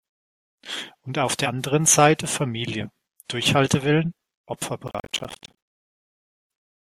Und auf der anderen Seite Familie, Durchhaltewillen, Opferbereitschaft.